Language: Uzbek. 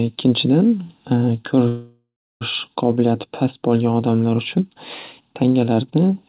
Ikkinchidan ko'rish qobiliyati past bo'lgan odamlar uchun tangalarni